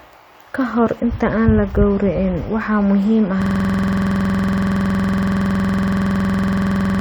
Ka hor inta aan la gowracin, waxaa muhiim ah